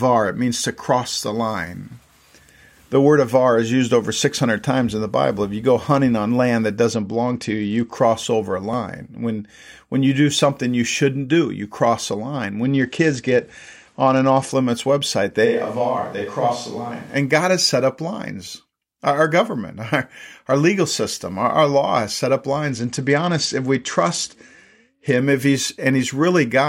avar, it means to cross the line. The word avar is used over 600 times in the Bible. If you go hunting on land that doesn't belong to you, you cross over a line. When when you do something you shouldn't do, you cross a line. When your kids get on an off limits website, they avar, they cross the line. And God has set up lines. Our government, our, our legal system, our, our law has set up lines. And to be honest, if we trust him, if he's and he's really